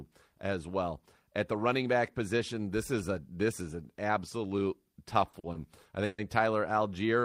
as well. At the running back position, this is a this is an absolute tough one. I think Tyler Allgeier